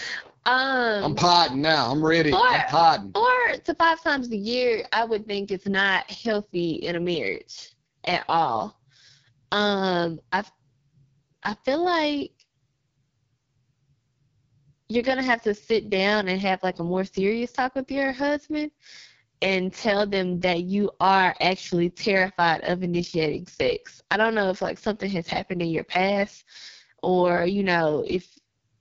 Um, I'm podding now. I'm ready. Or, I'm podding. Four to five times a year, I would think it's not healthy in a marriage at all. Um, I I feel like you're gonna have to sit down and have like a more serious talk with your husband and tell them that you are actually terrified of initiating sex. I don't know if like something has happened in your past or you know if